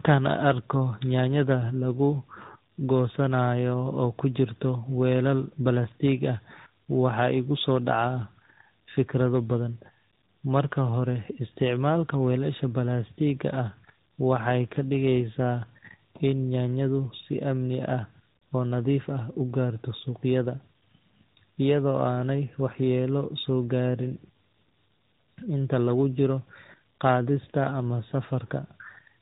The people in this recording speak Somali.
arko yaanyada lagu goosanayo oo ku jira weelal plastiig ah, waxaa igu soo dhacaa fikrado badan. Marka hore, isticmaalka weelasha plastiigga ah waxay ka dhigeysaa in yaanyadu si ammaan ah oo nadiif ah u gaarto suuqyada, iyadoo aanay waxyeelo soo gaadhin inta lagu jiro qaadista ama safarka.